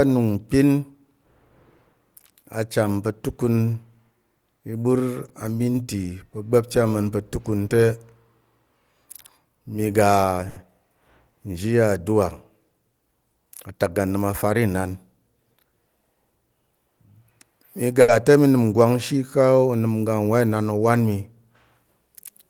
anung ipin acham pa̱ tukun i ɓur aminti pa̱ gba̱pchi ama̱n pa̱ tukun te mi ga nzhi aduwa atak ga nnəm afar inan. Mi ga te mi nəm nggwang ishi ko onəm oga ngwa inan owan mi